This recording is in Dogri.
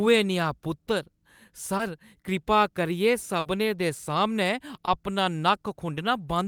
उ'ऐ नेहा पुत्तर। सर, कृपा करियै सभनें दे सामनै अपना नक्क खुंडना